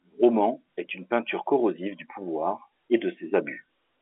Le roman est une peinture corrosive du pouvoir et de ses abus.